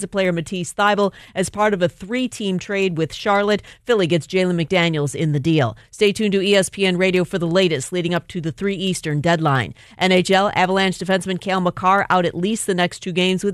player Matisse Thybulle as part of a three-team trade with Charlotte. Philly gets Jalen McDaniels in the deal. Stay tuned to ESPN Radio for the latest leading up to the 3 Eastern deadline. NHL Avalanche Avalanche defenseman Cale Makar out at least the next two games with